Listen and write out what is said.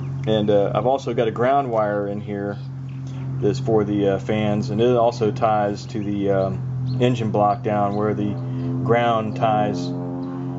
And uh, I've also got a ground wire in here that's for the uh, fans and it also ties to the um, engine block down where the ground ties